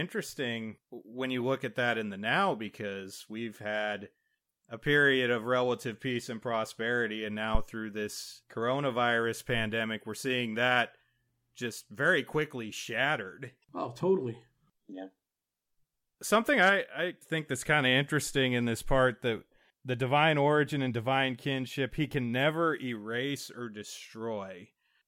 interesting when you look at that in the now because we've had a period of relative peace and prosperity and now through this coronavirus pandemic we're seeing that just very quickly shattered. Oh, totally. Yeah something I, I think that's kind of interesting in this part that the divine origin and divine kinship he can never erase or destroy